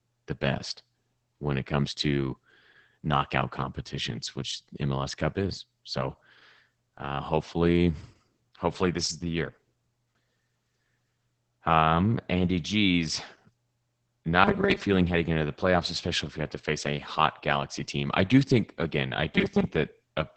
the best when it comes to knockout competitions, which MLS Cup is. So uh, hopefully, hopefully this is the year. Um, Andy G's not a great feeling heading into the playoffs, especially if you have to face a hot Galaxy team. I do think, again, I do think that a